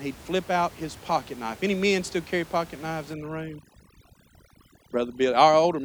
he'd flip out his pocket knife. Any men still carry pocket knives in the room? Brother Bill, our older